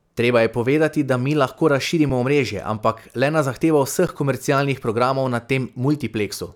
Treba je povedati, da mi lahko razširimo omrežje, ampak le na zahtevo vseh komercialnih programov na tem multipleksu.